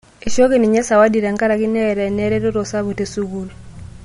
Eishooki ninye sawadi tenkaraki netaa eneretoto sapuk te sukul